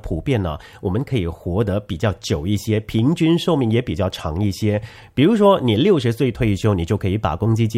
普遍呢，我们可以活得比较久一些，平均寿命也比较长一些，比如说。说你六十岁退休，你就可以把公积